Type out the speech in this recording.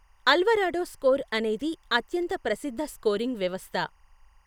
Alvarado score అనేది అత్యంత ప్రసిద్ధ స్కోరింగ్ వ్యవస్థ.